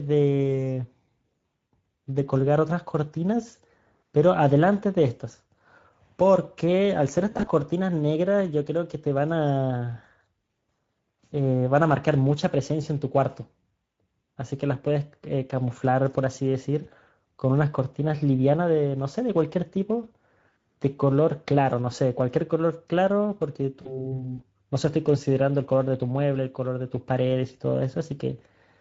de, de colgar otras cortinas, pero adelante de estas. Porque al ser estas cortinas negras, yo creo que te van a, eh, van a marcar mucha presencia en tu cuarto. Así que las puedes eh, camuflar, por así decir, con unas cortinas livianas de, no sé, de cualquier tipo, de color claro, no sé, cualquier color claro, porque tú, no sé, estoy considerando el color de tu mueble, el color de tus paredes y todo eso. Así que,